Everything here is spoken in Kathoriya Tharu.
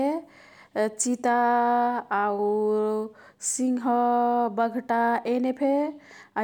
चिता आऊ सिंह, बघ्टा येनेफे